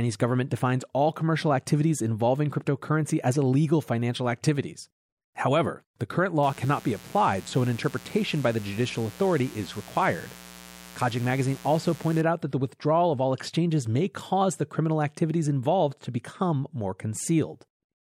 Chinese government defines all commercial activities involving cryptocurrency as illegal financial activities. However, the current law cannot be applied, so an interpretation by the judicial authority is required. Caijing magazine also pointed out that the withdrawal of all exchanges may cause the criminal activities involved to become more concealed.